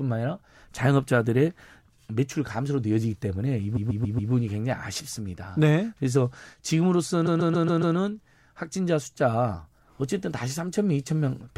아니라 자영업자들의 매출 감소로 이어지기 때문에 이 부분이 굉장히 아쉽습니다. 네. 그래서 지금으로서는 확진자 숫자 어쨌든 다시 3천 명, 2천 명